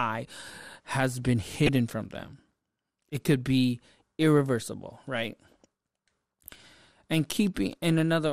lie, has been hidden from them. It could be irreversible, right? And keeping in another